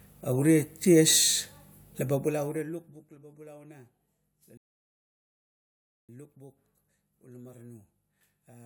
ure ties o ure lukbuk laba bula una la lukbuk ula marana.